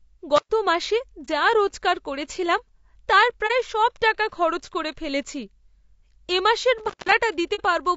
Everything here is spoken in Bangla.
গত মাসে যা রোজগার করেছিলাম তার প্রায় সব টাকা খরচ করে ফেলেছি। এ মাসের ভাড়াটা দিতে পারব